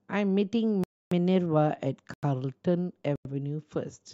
I'm meeting Manerva at Carlton Avenue first